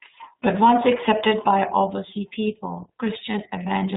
But once accepted by Obosi people, Christian evangelism